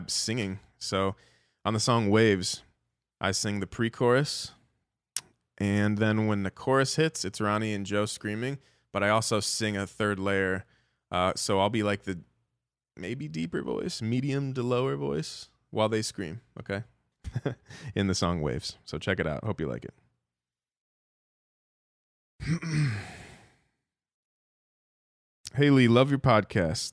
singing. So on the song Waves, I sing the pre chorus. And then when the chorus hits, it's Ronnie and Joe screaming. But I also sing a third layer. Uh, so I'll be like the maybe deeper voice, medium to lower voice while they scream, okay? In the song Waves. So check it out. Hope you like it. Haley, love your podcast.